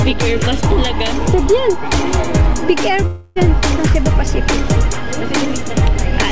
Big Airbus talaga? Sagyan. Big Airbus yan ng Cebu Pacific.